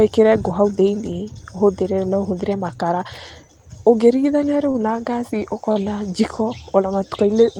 wĩkĩre ngũ hau thĩ-inĩ ũhũthĩre na no ũhũthĩre makara. Ũngĩringithania rĩu na ngaci ũkona jiko ona